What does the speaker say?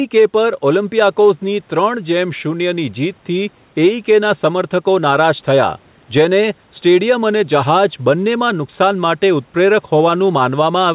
AEK પર ઓલમ્પિયાકોઝની ત્રણ જેમ શૂન્ય ની જીતથી એઈકેના સમર્થકો નારાજ થયા, જેને સ્ટેડિયમ અને જહાજ બંનેમાં નુકસાન માટે ઉત્પ્રેરક હોવાનું માનવામાં